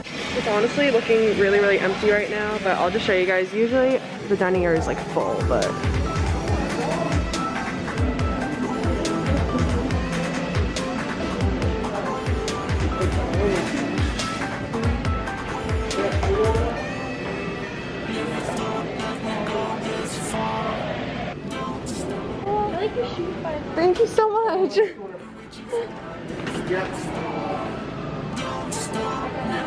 It's honestly looking really, really empty right now, but I'll just show you guys. Usually the dining area is like full, but picture.